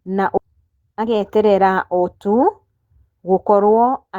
na ageterera otu gũkorwo